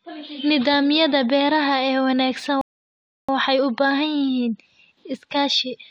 Nidaamyada beeraha ee wanaagsan waxay u baahan yihiin iskaashi.